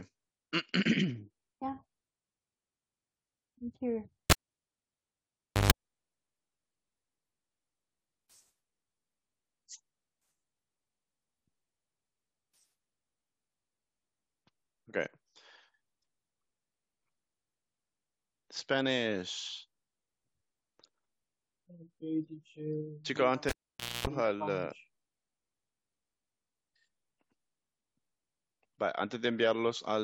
yeah. Ok Spanish. Chicos, antes al... Uh, antes de enviarlos al